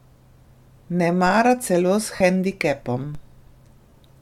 Nemara celo s hendikepom.